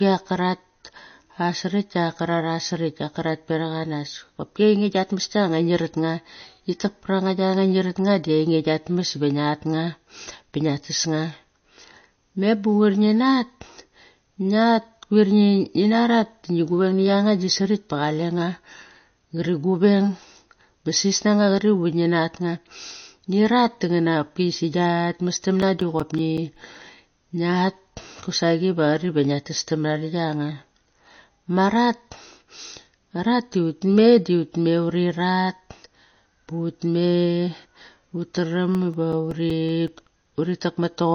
ak ka rat a sarekt dak ka rat a sarekt dak ka rat beraq anas. Qopki ainge giat mas kianga ngi rat nga. Ngit tak paranga, ngirat nga di ainge giat mas va ngiat nga ba ngiat tas nga. Me ba quir nginat, ngiat kuir ngina rat da ngi guveng na yanga gi sarekt ba qaleng nga, ngari guveng ba sis nanga qari quir nginat nga. Ngirat daqonak qopsi giatmas tam na daqop ngi ngiat qusaqi va qari va nia tas tam na yanga Ma rat, ma rat di utme, di utme uri rat utme utaram va uri takmat